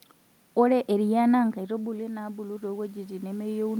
Ore eriyaa naa nkaitubulu naa bulu toong'wejitin nemeyieunoyu.